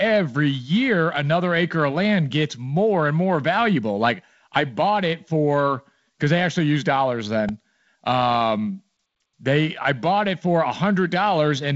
every year another acre of land gets more and more valuable. Like I bought it for because they actually use dollars then. Um, they I bought it for a hundred dollars, and